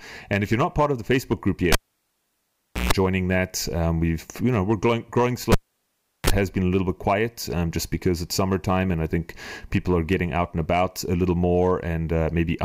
And if you're not part of the Facebook group yet, joining that. Um, we've, you know, we're growing, growing slowly has been a little bit quiet um, just because it's summertime and I think people are getting out and about a little more and uh, maybe